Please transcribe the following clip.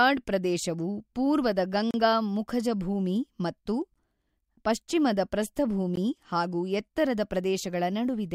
Rod ಪ್ರದೇಶವು ಪೂರ್ವದ ಗಂಗಾ ಮುಖಜಭೂಮಿ ಮತ್ತು ಪಶ್ಚಿಮದ ಪ್ರಸ್ಥಭೂಮಿ ಹಾಗು ಎತ್ತರದ ಪ್ರದೇಶಗಳ ನಡುವಿದೆ.